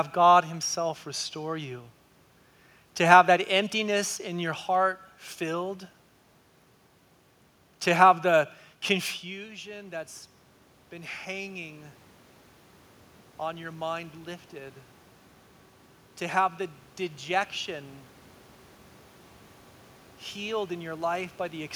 God Himself restore you, to have that emptiness in your heart filled, to have the confusion that's been hanging on your mind lifted, to have the dejection healed in your life by the